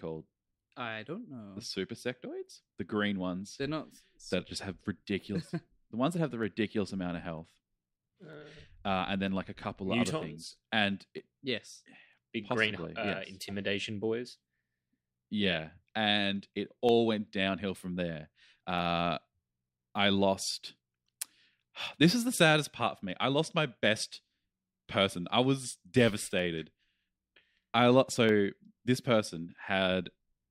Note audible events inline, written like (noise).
called? I don't know. The super sectoids, the green ones. They're not that just have ridiculous. (laughs) the ones that have the ridiculous amount of health. Uh, uh, and then like a couple of other things, and it, yes, big Possibly, green uh, yes. intimidation boys. Yeah, and it all went downhill from there. Uh, I lost. (sighs) This is the saddest part for me. I lost my best person. I was devastated. I lost. So this person had